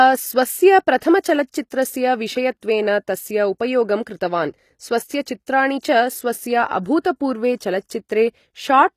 स्वस्य प्रथमचलच्चित्रस्य विषयत्वेन तस्य उपयोगं कृतवान्, स्वस्य चित्राणि च स्वस्य अभूतपूर्वे चलच्चित्रे शाट्